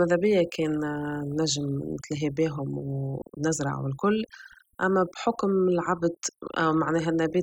مدابيا كان نجم نتلاها بيهم و نزرع و الكل اما بحكم لعبت معناها النبات